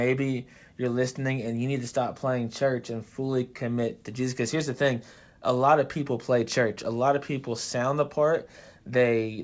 Maybe you're listening and you need to stop playing church and fully commit to Jesus. Because here's the thing a lot of people play church, a lot of people sound the part, they